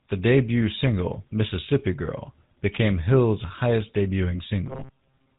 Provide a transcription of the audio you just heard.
The debut single, "Mississippi Girl", became Hill's highest-debuting single.